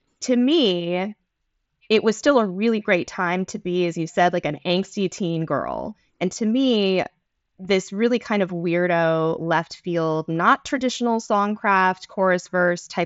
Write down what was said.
to me it was still a really great time to be as you said like an angsty teen girl and to me this really kind of weirdo left field, not traditional songcraft, chorus verse type